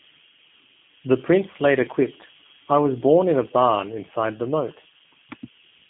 The prince later quipped, "I was born in a barn inside the moat".